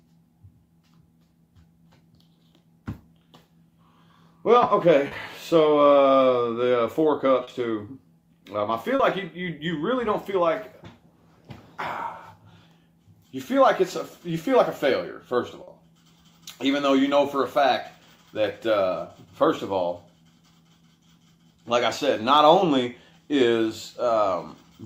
Well, okay, so uh, the uh, Four Cups too. Um, I feel like you, you, you really don't feel like, you feel like it's a, you feel like a failure, first of all. Even though you know for a fact that uh, First of all, like I said, not only is um,